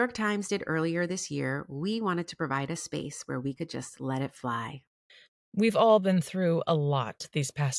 York Times did earlier this year, we wanted to provide a space where we could just let it fly, We've all been through a lot these past